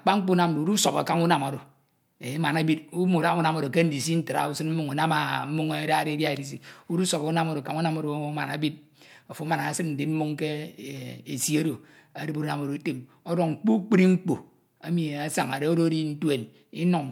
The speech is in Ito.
Akpa mkpo unamde, udusọbọ kaña unam oro emana ebid, unwdaha oro ke ndisi ntre usin mmoñ uda unam mmoñ edade edia edesi. Udusọbọ unam oro kaña unam oro amana ebid ofo amana esin ndu mmoñ ke esi oro edibede unam unam oro etem ọdọñ kpukpru enu asañade oro edj ntien inuñ